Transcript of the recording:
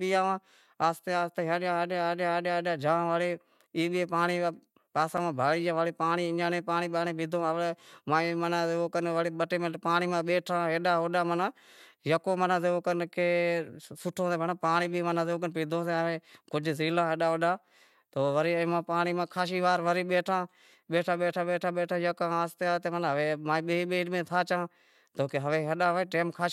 پیئے آواں۔ آہستے آہستے ہالیا ہالیا ہالیا ہالیا ہالیا جاں وڑے پانڑی رے پاسے بھانڑی گیا، ایئاں ای بھی پانڑی بانڑی پیدہو۔ ماہیں ماناں بہ ٹے منٹ پانڑی ماہ بیٹھا ہیڈاں ہوڈاں ماناں یکو مانں جیوو کر سوٹھو شے ماناں پانڑی بانڑی زیوو کر پیدہو سے ہوے کجھ زیلہاں ہیڈاں ہوڈاں تو ورے پانڑی ماہ خاشی وار ورے بیٹھاں بیٹھا بیٹھا بیٹھا یکا آہستے آہستے کہ ہے بیہے بیہے ہمیں تھاچا آں تو ہوے ہلاں ٹیم خاشو